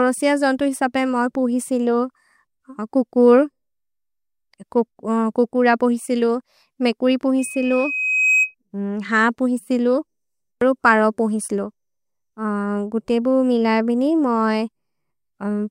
घोरोसिअ जोन्तो हिसपे म पुहि सिलो कुकुर्, कुकुर पुहि सिलो, मेकुरि पुहि सिलो, हा पुहि सिलो, परो पुहि सिलो। गुतेबु मिल ए बिनि म